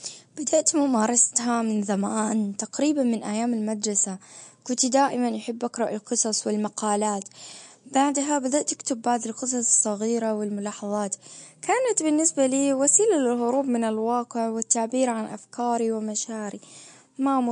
بدأت ممارستها من زمان تقريبا من ايام المدرسة كنت دائما احب اقرأ القصص والمقالات بعدها بدأت اكتب بعض القصص الصغيرة والملاحظات كانت بالنسبة لي وسيلة للهروب من الواقع والتعبير عن افكاري ومشاعري مع